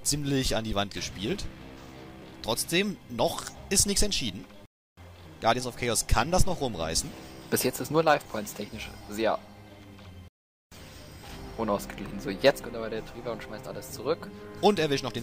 ziemlich an die Wand gespielt. Trotzdem, noch ist nichts entschieden. Guardians of Chaos kann das noch rumreißen. Bis jetzt ist nur Life Points technisch sehr unausgeglichen. So, jetzt kommt aber der Trieber und schmeißt alles zurück. Und erwischt noch den